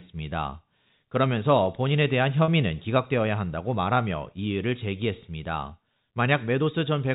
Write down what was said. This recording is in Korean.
주장했습니다. 그러면서 본인에 대한 혐의는 기각되어야 한다고 말하며 이의를 제기했습니다. 만약 메도스 전